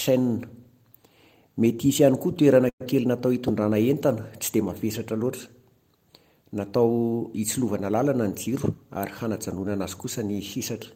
chaine. Mety hisy ihany koa toerana kely natao hitondrana entana tsy dia mavesatra loatra. Natao hitsilovana làlana ny jiro ary hanajanonana azy kosa ny hisatra.